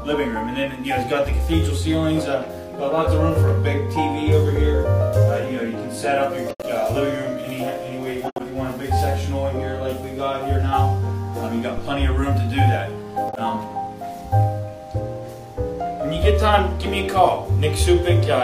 living room. And then you know, it's got the cathedral ceilings. Uh, got lots of room for a big TV over here. Uh, you know, you can set up your uh, living room any any way you want. If you want a big sectional in here, like we got here now, um, you got plenty of room to do that. Um, when you get time, give me a call. Nick Supik, uh,